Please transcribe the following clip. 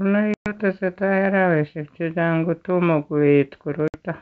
Kabarunoik tesetai araweshek chechang' ko tomo koet koroito.